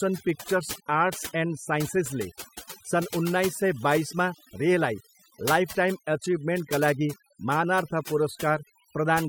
picture arts and साइन्सेजले सन् उन्नाइस सय बाइसमा रेलाई लाइफटाइम अचिभमेन्टका लागि मानार्थ पुरस्कार प्रदान